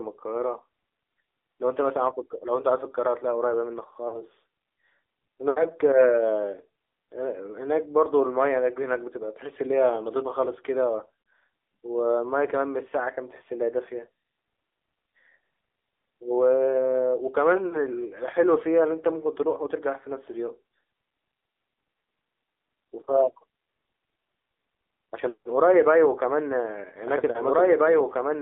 من القاهرة لو أنت مثلا عارف الق- لو أنت عارف القاهرة هتلاقي قريبة منك خالص هناك آه، هناك برضو المية هناك هناك بتبقى تحس إن هي نضيفة خالص كده والمية كمان من الساعة كمان تحس إن هي دافية و... وكمان الحلو فيها إن أنت ممكن تروح وترجع في نفس اليوم وف... عشان قريب ايوه وكمان آه، هناك الاماكن نظيف